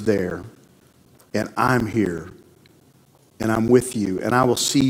there, and I'm here, and I'm with you, and I will see